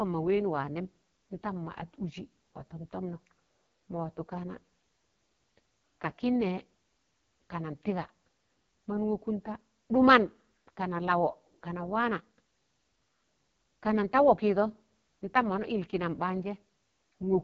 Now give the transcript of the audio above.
mọ wẹẹn waa nẹẹm, mọ at ụzị watọn tọm nọ mọ watụ ka na ka Kịn nẹẹ kanan tịga man wọkụn ta. Ɗụman kana lawọ kana waana kanan ta wọọkịịdọ, ntam mana ịl kịna mḅaanjẹ nwọkụn